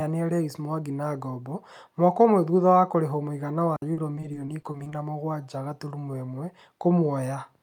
Lewis Mwangi na ngombo, mwaka ũmwe thutha wa kũrĩhwo mũigana wa yurũ mirioni ikũmi na mũgwanja gaturumo ĩmwe kũmuoya